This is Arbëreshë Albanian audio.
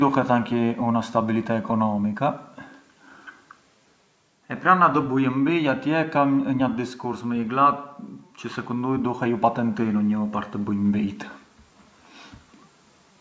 duhet midhe una stabilità economica e pran na do bujën bijë atjë pran ë një diskurs më i glat çë secundu mua i duhej patentini një më parë të bujë bijët.